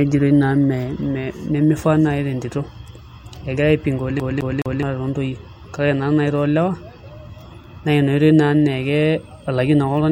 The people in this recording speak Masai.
nejitoi naa mee mee nemeifaa nai tentito egirae aipinga oleng' emurate ontoyie kake ore nayi toolewa naa inoitoi nayi naa olayioni naake